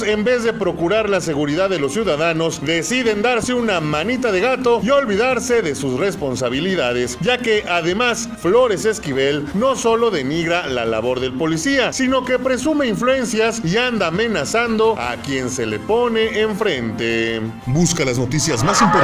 en vez de procurar la seguridad de los ciudadanos, deciden darse una manita de gato y olvidarse de sus responsabilidades? Ya que además, Flores Esquivel no solo denigra la labor del policía, sino sino que presume influencias y anda amenazando a quien se le pone enfrente. Busca las noticias más